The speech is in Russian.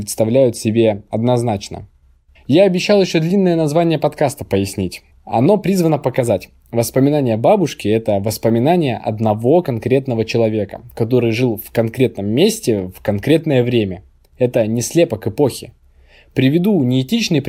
представляют себе однозначно. Я обещал еще длинное название подкаста пояснить. Оно призвано показать, воспоминания бабушки – это воспоминания одного конкретного человека, который жил в конкретном месте в конкретное время. Это не слепок эпохи. Приведу неэтичный